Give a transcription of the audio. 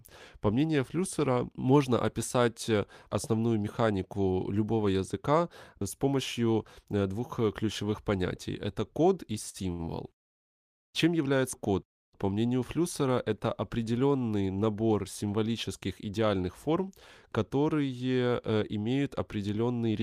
По мнению Флюсера, можно описать э, основную механику любого языка с помощью двух ключевых понятий. Это код и символ чем является код по мнению Флюсера это определенный набор символических идеальных форм, которые э, имеют определенный